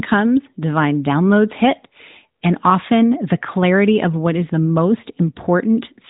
comes, divine downloads hit, and often the clarity of what is the most important